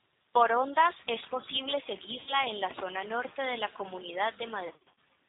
Por ondas es posible seguirla en la zona norte de la Comunidad de Madrid.